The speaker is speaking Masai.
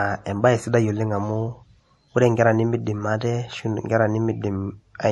embaye sidai oleng' amu ore inkera nemiidim ate ashu inkera nemiidim